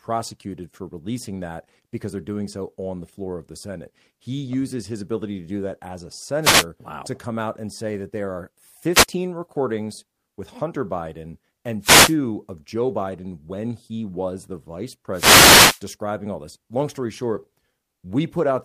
prosecuted for releasing that because they're doing so on the floor of the Senate. He uses his ability to do that as a senator wow. to come out and say that there are 15 recordings with Hunter Biden and two of Joe Biden when he was the vice president describing all this. Long story short, we put out